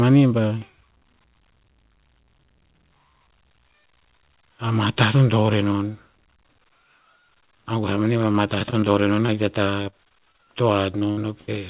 mani bah, ama tah to dor enon. Agoeh a mani ba matah to dor enon ahik ta tah to hat non.